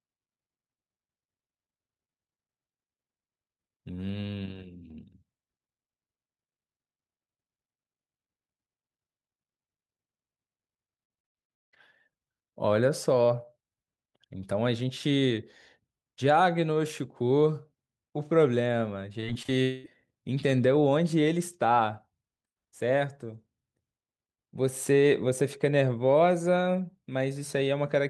Hum, olha só. Então a gente diagnosticou o problema, a gente entendeu onde ele está, certo? Você, você fica nervosa, mas isso aí é uma